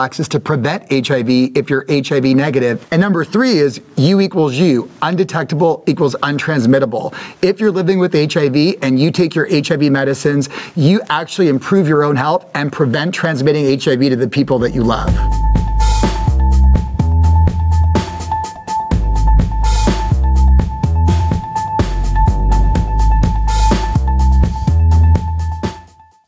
to prevent HIV if you're HIV negative. And number three is U equals U, undetectable equals untransmittable. If you're living with HIV and you take your HIV medicines, you actually improve your own health and prevent transmitting HIV to the people that you love.